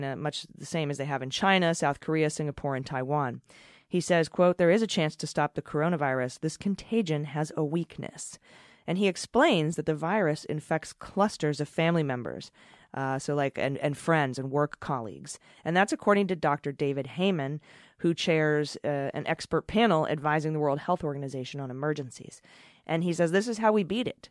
much the same as they have in China, South Korea, Singapore, and Taiwan. He says, quote, there is a chance to stop the coronavirus. This contagion has a weakness. And he explains that the virus infects clusters of family members, uh, so like and, and friends and work colleagues. And that's according to Dr. David Heyman, who chairs uh, an expert panel advising the World Health Organization on emergencies. And he says this is how we beat it.